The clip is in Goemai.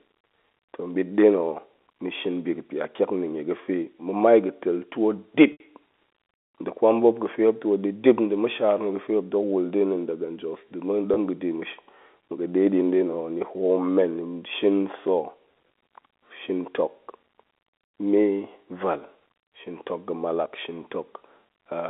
toh nɓit nɗe na̱ ho, ni shin bi ga̱ pia ƙiak na̱ nie ga̱fe, ma̱mai ga̱ tel twoot dip, nda̱ kwamɓop ga̱fe muop twoot ɗi dip, nda̱ ma̱shaar na̱ ga̱fe muop dok wul de na̱ ndaga njos, nda̱ ɗemde msh ma̱ga̱ ɗe ɗi nɗe na̱ ho, ni hoom men, ni shin sa̱, shin tok me, vel, shin tok ga̱ mualak. shin tok